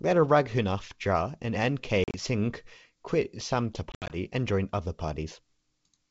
Later Raghunath Jha and N. K. Singh quit Samta Party and joined other parties.